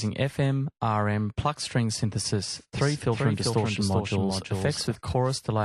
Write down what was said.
FM, RM, pluck string synthesis, three filter and distortion modules, effects with chorus, delay